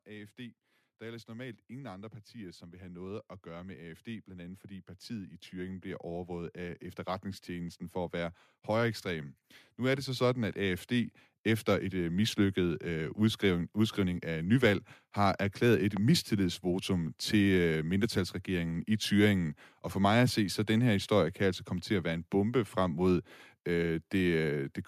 AFD. Der er ellers normalt ingen andre partier, som vil have noget at gøre med AFD, blandt andet fordi partiet i Thüringen bliver overvåget af efterretningstjenesten for at være ekstrem. Nu er det så sådan, at AFD efter et øh, mislykket øh, udskrivning, udskrivning af nyvalg, har erklæret et mistillidsvotum til øh, mindretalsregeringen i Thüringen. Og for mig at se, så den her historie kan altså komme til at være en bombe frem mod øh, det, øh, det